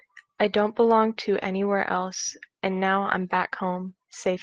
I don't belong to anywhere else, and now I'm back home, safe